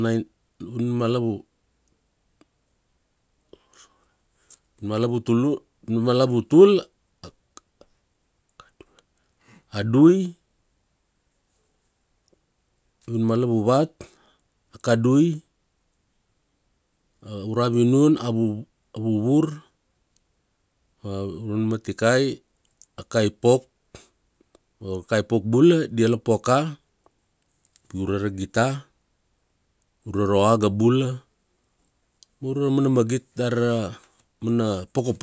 lavutul a dui, avinun ma lavuvat a kadui, auravinun a vu, a vuvur, a vinun ma tikai, a kaipok, io a kaipok bula dia la poka piure ra gita ure ra oaga bula ure mana magit dari mana pokopoko